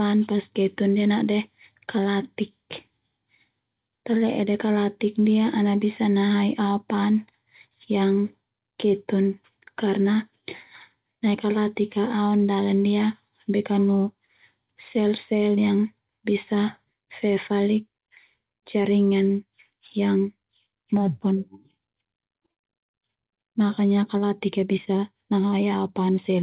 pas ketun ndia nade kalatik, tale'e ndia de kalatik ndia ana bisa nahai aopan yang ketun karna nai kalatik a aopan dale ndia be kanu sel-sel yang bisa fe falik jaringan yang mopon makanya kalatik bisa nahai aopan seluk.